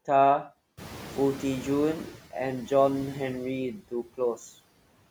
Mokhtar Foo Tee Jun and John Henry Duclos